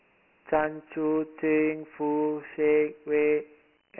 Chan Chun Sing Fock Siew Wah